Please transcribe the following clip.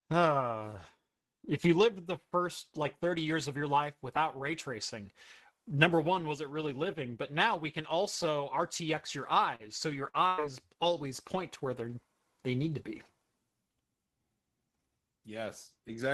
Ah. If you lived the first like 30 years of your life without ray tracing, number one, was it really living? But now we can also RTX your eyes, so your eyes always point to where they're, they need to be. Yes,